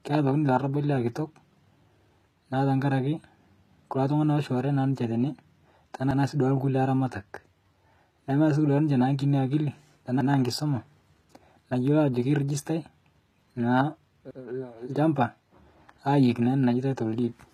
keata atoki ninche larabali aa kitok naa ntakre ake kulo tung'ana loshulare ninche tene tanaa sii duake lkule aramatak, nemeeta sii duake ninche kini akili tanaa nkisoma nayuolo ajo kerijistai naa lchamba ayeki naa ina naji tittle deed.